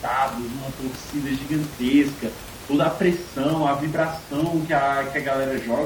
uma torcida gigantesca, toda a pressão, a vibração que a, que a galera joga.